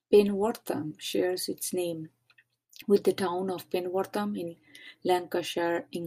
Penwortham shares its name with the town of Penwortham in Lancashire,